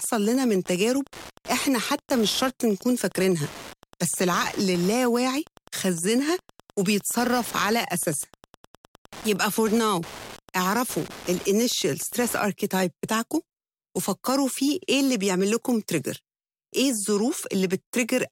لنا من تجارب إحنا حتى مش شرط نكون فاكرينها بس العقل اللاواعي خزنها وبيتصرف على أساسها يبقى فور ناو اعرفوا الانيشال ستريس اركيتايب بتاعكم وفكروا فيه ايه اللي بيعمل لكم تريجر ايه الظروف اللي بتتريجر